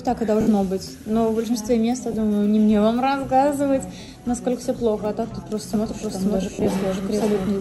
так и должно быть. Но в большинстве мест, я думаю, не мне вам рассказывать, насколько все плохо. А так ты просто смотришь, там даже кресло в абсолютно